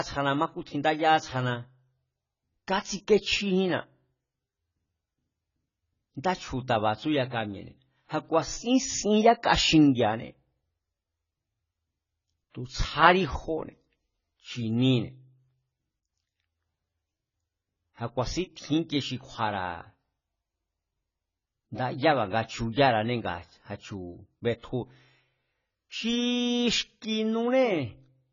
kátsjana, májkú tjin ndáyá katsjana, kátsíkechjíjínna, nda chju̱ta̱ba̱ tsú yaka mi̱e̱ne̱. A̱ ku̱a̱sín sin yáka xingi̱a̱ané, tu̱ tsjárí jóne̱, chi̱nine̱, a̱ ku̱a̱sín tji íkie xi kju̱a̱ra̱, ndayába̱ nga chuyára̱ánee̱ a̱chu̱a betjune̱, xíí xki̱ nunée̱